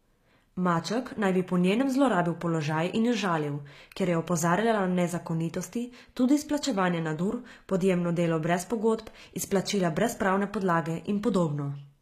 Maček naj bi po njenem zlorabil položaj in jo žalil, ker je opozarjala na nezakonitosti, tudi izplačevanje nadur, podjemno delo brez pogodb, izplačila brez pravne podlage in podobno.